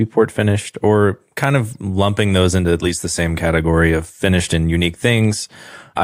port finished or kind of lumping those into at least the same category of finished and unique things. I